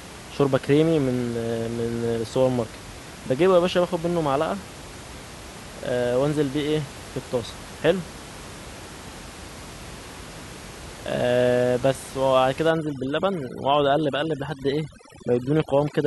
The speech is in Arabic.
شوربه كريمي من آه... من السوبر ماركت بجيبه يا باشا باخد منه معلقه آه... وانزل بيه ايه في الطاسه حلو أه بس وبعد كده انزل باللبن واقعد اقلب اقلب لحد ايه ما يدوني قوام كده